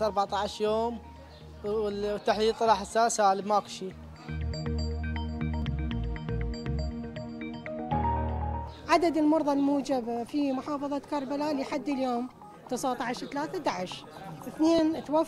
14 يوم والتحليل طلع حساس سالب ماكو شيء عدد المرضى الموجب في محافظة كربلاء لحد اليوم 19 3 11 اثنين